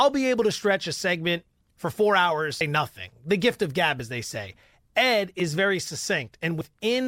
I'll be able to stretch a segment for four hours say nothing. The gift of gab, as they say. Ed is very succinct, and within